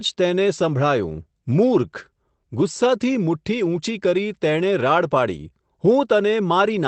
તેને સંભળાયું, મૂર્ખ ! ગુસ્સાથી મુઠ્ઠી ઊંચી કરી તેણે રાડ પાડી, હું તને મારી